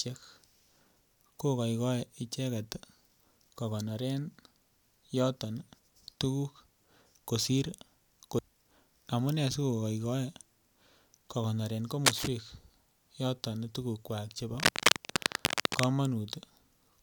ko kogoigoe icheget ko konoren yoton tuguk amune asi kogoigoe kokonoren komoswek yoton tugukwak chebo kamanut